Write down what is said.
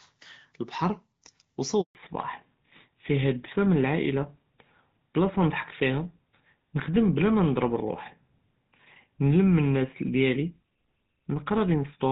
אלבהר וסות אססבאח פיהא אדדפא מן אלעאילה, בלאסה נדחק פיהא נכדם בלא מנדראב אררוח פיהא נלם אנאס דיאלי נקרא בין אססטור